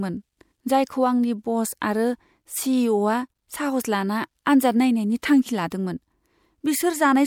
जायखौ आंनि बस आरो सी. इ. अ. आ साहस लाना आन्जाद नायनायनि थांखि लादोंमोन। बिसोर जानाय